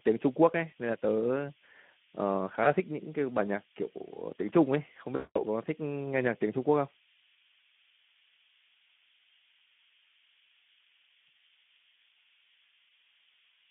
tiếng Trung Quốc ấy, nên là tớ ờ, khá thích những cái bản nhạc kiểu tiếng Trung ấy. Không biết có thích nghe nhạc tiếng Trung Quốc không?